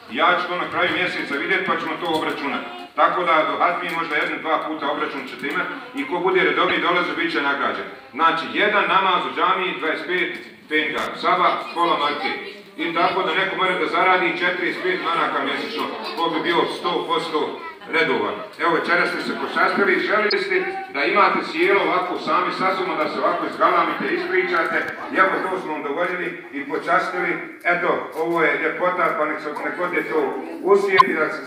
Ja ću to na kraju mjeseca vidjeti pa ćemo to obračunati. Tako da do Hatmi možda jedno, dva puta obračun će imati i ko bude redovniji dolaze bit će nagrađen. Znači, jedan namaz u džamiji, 25 tenga, saba, pola marke. I tako da neko mora da zaradi 45 manaka mjesečno, To bi bio 100% redovan. Evo večeras ste se počastili i želili ste da imate sjelo ovako sami sobom, da se ovako izgalamite, ispričate. Evo to smo vam dovoljili i počastili. Eto, ovo je ljepota, pa nek se to to usjeti, da se